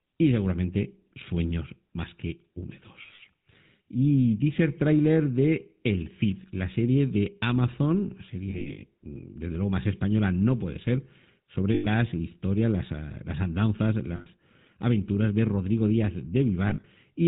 y seguramente sueños más que húmedos y teaser trailer de El Cid, la serie de Amazon, serie mm, desde luego más española no puede ser, sobre las historias, las, ah, las andanzas, las aventuras de Rodrigo Díaz de Vivar. Y